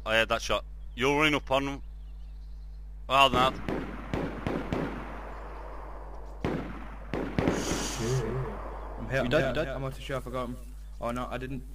I heard that shot. You're running up on him. Well than Shit. I'm hit, you I'm, hit. I'm I got him. Oh no, I didn't,